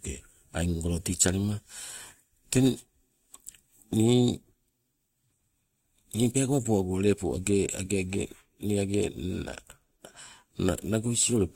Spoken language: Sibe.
ai ungolo teach alima. Teng nii, nii peekawa po ago lepo age- age nii age nagovisie ule